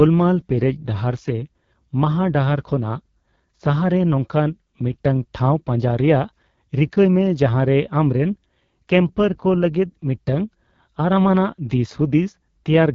ᱜᱳᱞᱢᱟᱞ ᱯᱮᱨᱮᱡ ᱰᱟᱦᱟᱨ ᱥᱮ ᱢᱟᱦᱟ ᱰᱟᱦᱟᱨ ᱠᱷᱚᱱᱟᱜ ᱥᱟᱦᱟᱨᱮ ᱱᱚᱝᱠᱟᱱ ᱢᱤᱫᱴᱟᱝ ᱴᱷᱟᱣ ᱯᱟᱸᱡᱟ ᱨᱮᱭᱟᱜ ᱨᱤᱠᱟᱹᱭ ᱢᱮ ᱡᱟᱦᱟᱸ ᱨᱮ ᱟᱢᱨᱮᱱ ᱠᱮᱢᱯᱟᱨ ᱠᱚ ᱞᱟᱹᱜᱤᱫ ᱢᱤᱫᱴᱟᱝ ᱟᱨᱟᱢᱟᱱᱟᱜ ᱫᱤᱥᱼᱦᱩᱫᱤᱥ ᱛᱮᱭᱟᱨ